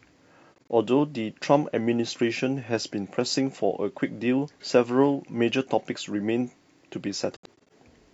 although the Trump administration has been pressing for a quick deal several major topics remain to be settled